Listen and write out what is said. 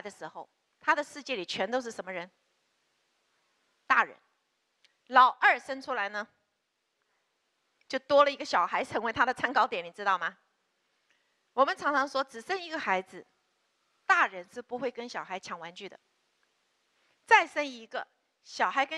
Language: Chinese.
的时候，他的世界里全都是什么人？大人，老二生出来呢，就多了一个小孩成为他的参考点，你知道吗？我们常常说，只生一个孩子，大人是不会跟小孩抢玩具的。再生一个，小孩跟